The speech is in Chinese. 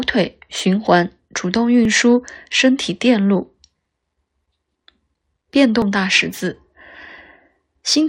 腿、循环、主动运输、身体电路、变动大十字、新